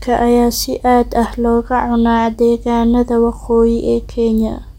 ayaa si aad ah looga cunaa deegaanada waqooyi ee Kenya.